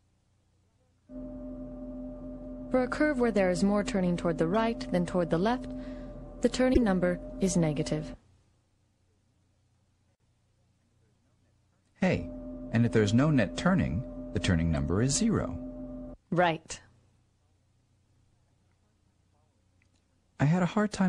For a curve where there is more turning toward the right than toward the left, the turning number is negative. Hey, and if there's no net turning, the turning number is zero. Right. I had a hard time